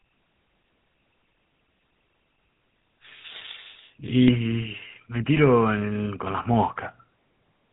Y me tiro en el- con las moscas.